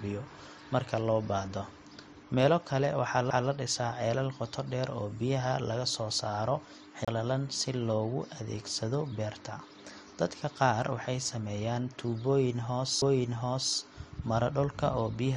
marka loo baahdo. Meelo kale waxaa la dhisaa ceelal qoto dheer oo biyaha laga soo saaro qalalan si loogu adeegsado beerta. Dadka qaar waxay sameeyaan tuubooyin hoos mara dhulka oo biyaha